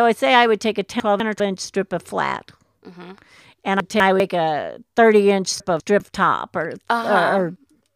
I say I would take a 10 or 12 inch strip of flat. Mm-hmm. And I would take a 30 inch strip of top or, uh-huh. or, or